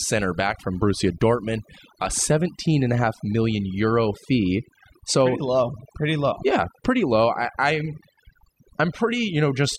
center back from Borussia Dortmund, a 17.5 million euro fee. So pretty low, pretty low. Yeah, pretty low. I, am I'm, I'm pretty, you know, just